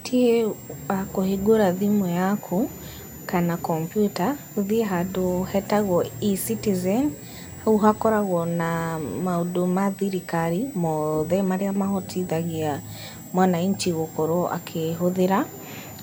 kũhingũra thimũ yaku kana kompyuta, ũthiĩ handũ hetagwo ECitizen, hau hakoragwo na maũndũ ma thirikari mothe, marĩa mahotithagia mwananchi gũkorwo akĩhũthĩra,